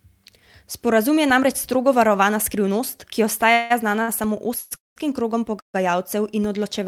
Sporazum je namreč strogo varovana skrivnost, ki ostaja znana samo ozkim krogom pogajalcev in